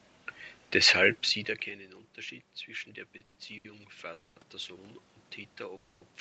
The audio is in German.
Deshalb sieht er keinen Unterschied zwischen der Beziehung Vater-Sohn und Täter-Opfer.